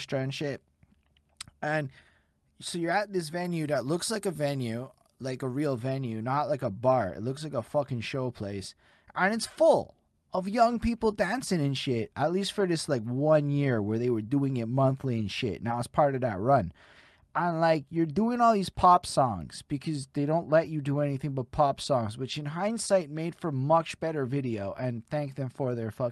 Nostra and shit. And so you're at this venue that looks like a venue like a real venue, not like a bar. It looks like a fucking show place. And it's full of young people dancing and shit. At least for this like one year where they were doing it monthly and shit. Now it's part of that run. And like you're doing all these pop songs because they don't let you do anything but pop songs, which in hindsight made for much better video. And thank them for their fucking